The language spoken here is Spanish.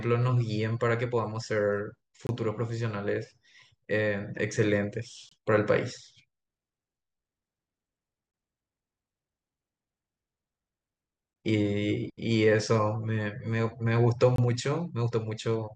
nos guíen para que podamos ser futuros profesionales eh, excelentes para el país. Y, y eso me, me, me gustó mucho. Me gustó mucho